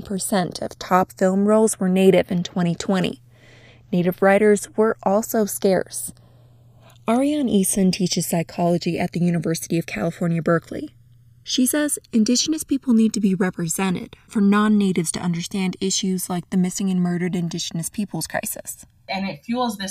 1% of top film roles were Native in 2020. Native writers were also scarce. Arianne Eason teaches psychology at the University of California, Berkeley. She says Indigenous people need to be represented for non natives to understand issues like the missing and murdered Indigenous peoples crisis. And it fuels this